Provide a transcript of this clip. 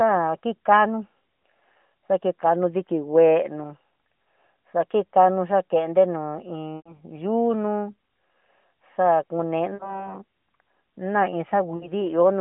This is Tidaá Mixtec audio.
xa kikanó akikano diki nguenó xakixano xachende nó iin yunú xa koneno nakuii xanguidi ihó nó